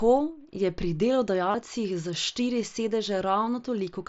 tako je pri delodajalcih za štiri sedeže ravno toliko